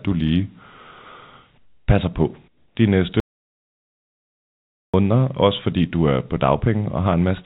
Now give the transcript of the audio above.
du lige passer på de næste måneder, også fordi du er på dagpenge og har en masse